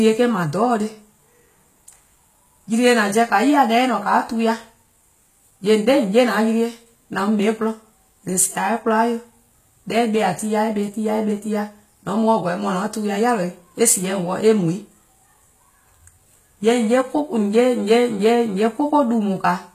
ya-dih eh 'kpa tu+ ya-dih, :mor :an mu 'o pobo, mor :on se 'de tu ya yai', eh sie 'o dih eh mu-'. :yee' :on 'ye 'koko'-du,